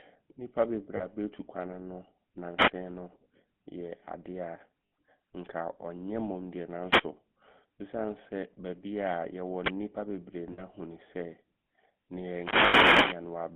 Nnipa bebree bɛtu kwane no nansa yi no yɛ adeɛ nka ɔnyɛ mmom deɛ. Nanso ɛsiane sɛ baabi a yɛwɔ nnipa bebree hu no sɛ, neɛ nka sɛ nka bɛnya ne wɔ